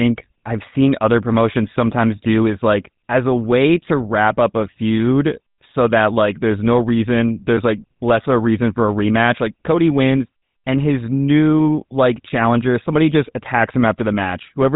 think I've seen other promotions sometimes do is like as a way to wrap up a feud, so that like there's no reason there's like less of a reason for a rematch. Like Cody wins and his new like challenger, somebody just attacks him after the match. Whoever